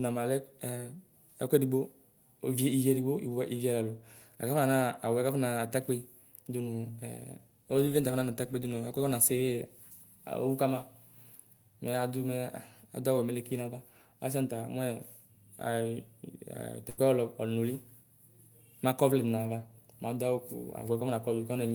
namalɛ ɛ ɛkuedigbo. ovi iviedigbo iviɛluɛlu akafɔnana awuɛ kafɔnana lanu atakpe du nu ɛ o eliviwani tafɔnana atakpe dunu ɛkuɛ kafona ''sɛyee'' a a uvu kama mɛ adumɛ adualɔ mɛ leki nava. Asianita omɔɛ ɛɛ tɛkuɛɔnuli, makɔvlɛdu nalɔ. maduawu awue kafɔna kɔdu kama